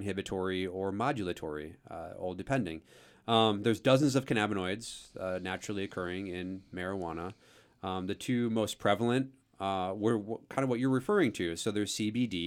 inhibitory or modulatory, uh, all depending. Um, there's dozens of cannabinoids uh, naturally occurring in marijuana. Um, the two most prevalent uh, were, were kind of what you're referring to. So there's CBD